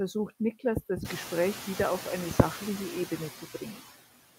versucht Niklas das Gespräch wieder auf eine sachliche Ebene zu bringen.